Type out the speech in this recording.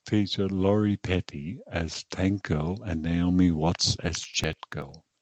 featured Lori Petty as Tank Girl and Naomi Watts as Jet Girl.